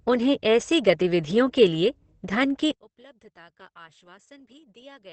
उन्हें ऐसी गतिविधियों के लिए धन की उपलब्धता का आश्वासन भी दिया